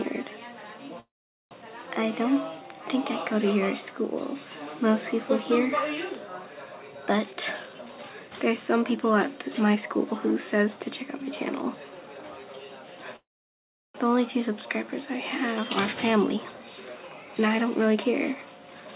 weird. I don't think I go to your school. Most people here but there's some people at my school who says to check out my channel. The only two subscribers I have are family, and I don't really care.